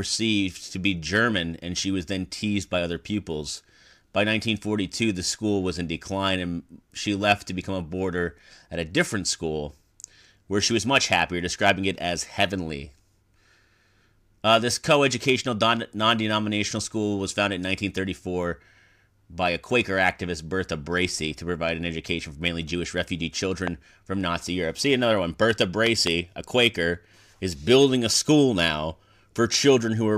perceived to be German, and she was then teased by other pupils. By 1942, the school was in decline, and she left to become a boarder at a different school, where she was much happier, describing it as heavenly. Uh, this co educational non denominational school was founded in 1934 by a Quaker activist, Bertha Bracey, to provide an education for mainly Jewish refugee children from Nazi Europe. See another one. Bertha Bracey, a Quaker, is building a school now for children who are